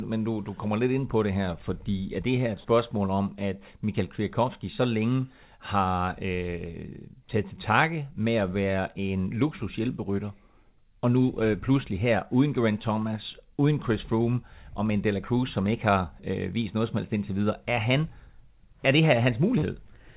men du, du kommer lidt ind på det her, fordi er det her et spørgsmål om, at Michael Kwiatkowski så længe har øh, taget til takke med at være en luksus hjælperytter, og nu øh, pludselig her, uden Grant Thomas, uden Chris Froome, og med en Dela Cruz, som ikke har øh, vist noget som helst indtil videre, er, han, er det her hans mulighed